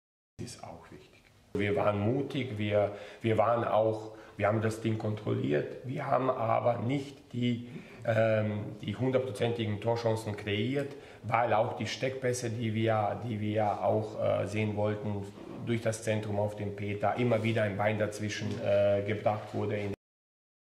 mhm. ist auch wichtig. Wir waren mutig, wir, wir waren auch, wir haben das Ding kontrolliert, wir haben aber nicht die, ähm, die hundertprozentigen Torchancen kreiert, weil auch die Steckpässe, die wir, die wir auch äh, sehen wollten, durch das Zentrum auf dem Peter immer wieder ein Bein dazwischen äh, gebracht wurde.